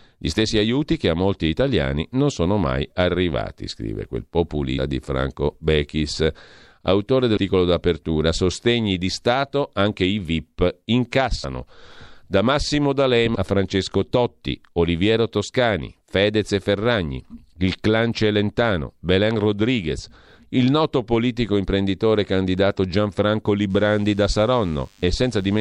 Gli stessi aiuti che a molti italiani non sono mai arrivati, scrive quel populista di Franco Bechis, autore dell'articolo d'apertura. Sostegni di Stato anche i VIP incassano. Da Massimo D'Alema a Francesco Totti, Oliviero Toscani, Fedez e Ferragni, il clan Celentano, Belen Rodriguez, il noto politico imprenditore candidato Gianfranco Librandi da Saronno e senza